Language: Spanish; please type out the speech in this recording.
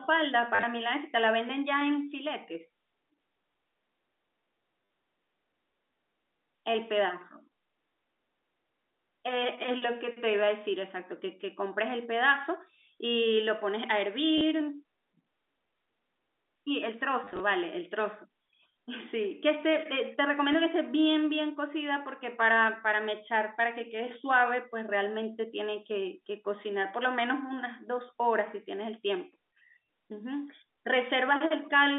falda para milanesa, te la venden ya en filetes, el pedazo. Eh, es lo que te iba a decir, exacto, que, que compres el pedazo y lo pones a hervir. Sí, el trozo, vale, el trozo. Sí, que esté, eh, te recomiendo que esté bien, bien cocida porque para, para mechar, para que quede suave, pues realmente tiene que, que cocinar por lo menos unas dos horas si tienes el tiempo. Ujú. Reservas el caldo